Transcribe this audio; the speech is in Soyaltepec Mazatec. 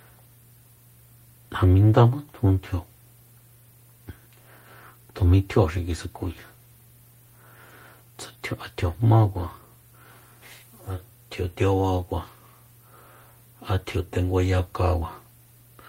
ja mindama tjun tjio tu mí tjio xi kisakuña tsa tjio- tjio jmákua tjio a tjio tiabaku a tjio tenguayakakua